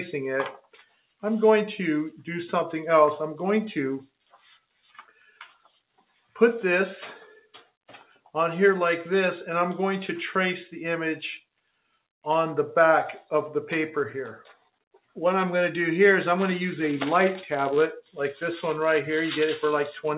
it, I'm going to do something else. I'm going to put this on here like this and I'm going to trace the image on the back of the paper here. What I'm going to do here is I'm going to use a light tablet like this one right here. You get it for like 20